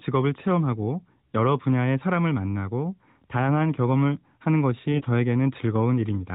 직업을 체험하고 여러 분야의 사람을 만나고 다양한 경험을 하는 것이 저에게는 즐거운 일입니다.